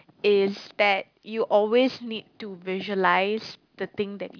is that you always need to visualize the thing that